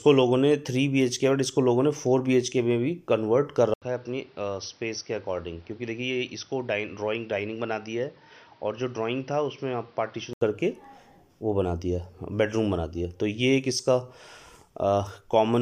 इसको लोगों ने three B H K but इसको लोगों ने फोर बी एच के में भी कन्वर्ट कर रखा है अपनी आ, स्पेस के अकॉर्डिंग क्योंकि देखिए ये इसको डाइन ड्राॅइंग डाइनिंग बना दिया है और जो ड्राइंग था उसमें आप पार्टीशन करके वो बना दिया बेडरूम बना दिया तो ये एक इसका कॉमन